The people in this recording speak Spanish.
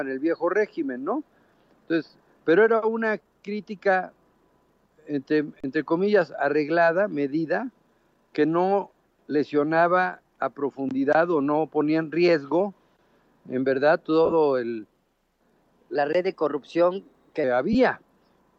el viejo régimen, ¿no? Entonces, pero era una crítica, entre, comillas, arreglada, medida, que no lesionaba a profundidad o no ponía en riesgo, en verdad, todo el la red de corrupción que había.